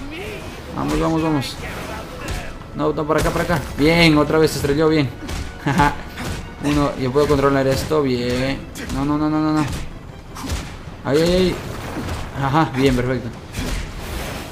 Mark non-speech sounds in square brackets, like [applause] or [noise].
Vamos, vamos, vamos. No, no, para acá, para acá. Bien, otra vez se estrelló, bien. [laughs] Uno, yo puedo controlar esto, bien. No, no, no, no, no, no. Ay, ay, Ajá, bien, perfecto.